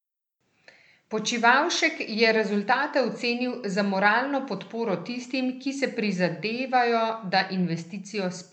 Počivalšek je rezultate ocenil za moralno podporo tistim, ki si prizadevajo da investicijo